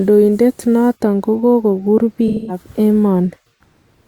Kodoin'det noton kokokur bik emoni